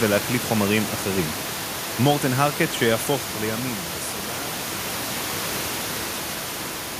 ולהקליט חומרים אחרים. מורטן הרקט, שיהפוך לימים לסולן, רואה אותם מופיעים בתיכון שבו הם למדו כולם,